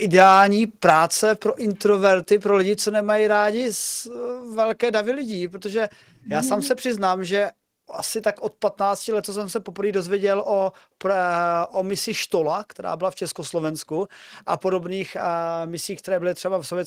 ideální práce pro introverty, pro lidi, co nemají rádi s velké davy lidí, protože já sám mhm. se přiznám, že asi tak od 15 let, co jsem se poprvé dozvěděl o o misi Štola, která byla v Československu a podobných misí, které byly třeba v Sovětském